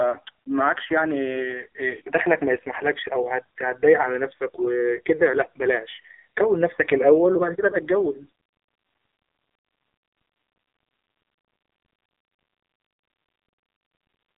معكش يعني إيه، دخلك ما يسمحلكش او هت- هتضايق على نفسك وكده لا بلاش كون نفسك الاول وبعد كده بقى اتجوز